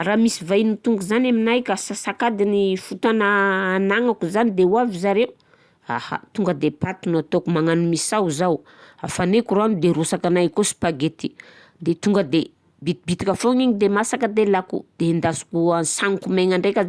Raha misy vahiny tonga zany aminay ka asasa-kadiny fotoana anagnako zany de oavy zareo, aha! Tonga de paty no ataoko, magnano misao zaho, hafanaiko rano de arosakinay akao spaghetti de tonga de bitibitika foana igny de masaka de alako de endasiko asagniko maigna ndraika